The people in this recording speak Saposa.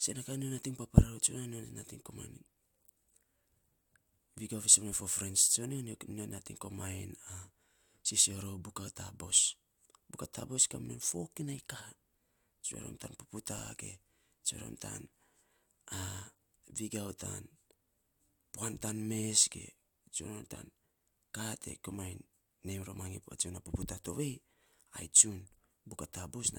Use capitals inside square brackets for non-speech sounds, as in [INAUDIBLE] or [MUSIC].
Sen na ka nyo nating papara rou tsunia nyo nating komainy vigau fisen mirou fo friends tsoyo nyo nating sisio rou buk a tabos. Buk a tabos kaminon fakinai ka, tsue rom tan puputa ge tsue rom ta [HESITATION] puan tan mes ge tsue non tan ka komainy rev rom ya patsun puputa tovei, ai tsun buk a tabos